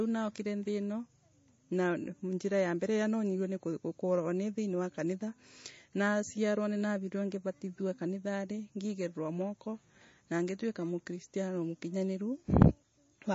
riu naukire nthii ino, na njira irio irio nonirue rii gukoragwa ni thiini wa kanitha. Naciara ninathiere ngivatithua kanithari ngigirirwa moko na gitwika mukiristiano mukinya niru wa